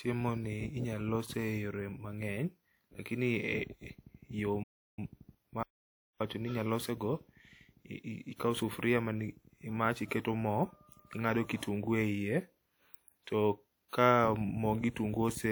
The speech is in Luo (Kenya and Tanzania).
Chiemo ni inyalose e yore mang'eny, lakini yo ma wacho ni inyalose go, ikawo sufria mani imach iketo mo. Ing'ado kitungu e iye, to ka mo gi tungu